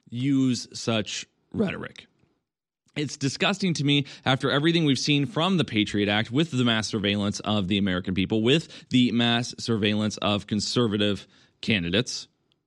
use such rhetoric it's disgusting to me after everything we've seen from the Patriot Act with the mass surveillance of the American people, with the mass surveillance of conservative candidates